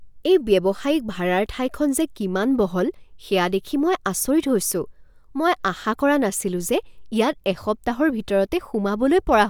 এই ব্যৱসায়িক ভাৰাৰ ঠাইখন যে কিমান বহল সেয়া দেখি মই আচৰিত হৈছোঁ। মই আশা কৰা নাছিলো যে ইয়াত এসপ্তাহৰ ভিতৰতে সোমাবলৈ পৰা